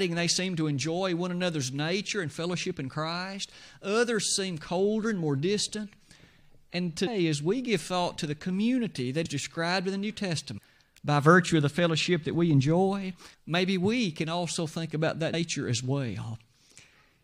and they seem to enjoy one another's nature and fellowship in Christ. Others seem colder and more distant. And today, as we give thought to the community that described in the New Testament by virtue of the fellowship that we enjoy, maybe we can also think about that nature as well